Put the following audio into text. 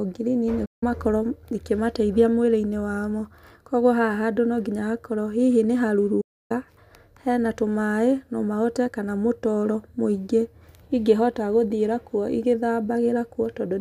ngirini nĩguo makorwo ikimateithia mwĩrĩ-inĩ wamo. Kũguo haha handũ no nginya hakorwo hihi nĩ haruru wega, hena tũmaĩ, no mahote kana mũtoro mũingĩ ingĩhota gũthiĩra kuo igĩthambagĩra kuo, tondũ